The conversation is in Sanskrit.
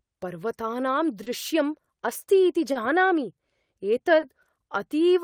पर्वतानां दृश्यम् अस्ति इति जानामि। एतद् अतीव